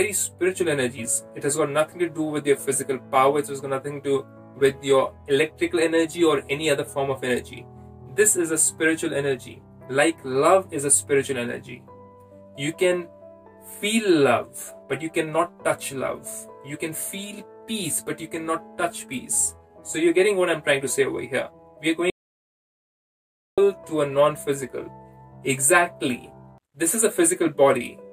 spiritual energies. It has got nothing to do with your physical power, it has got nothing to do with your electrical energy or any other form of energy. This is a spiritual energy. Like love is a spiritual energy. You can feel love, but you cannot touch love. You can feel peace, but you cannot touch peace. So you're getting what I'm trying to say over here. We are going to a non physical. Exactly. This is a physical body